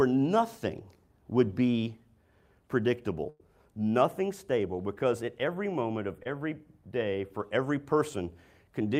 nothing would be predictable, nothing stable, because at every moment of every day for every person, conditions